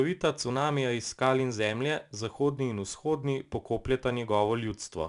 silovita cunamija iz skal in zemlje, zahodni in vzhodni, pokopljeta njegovo ljudstvo.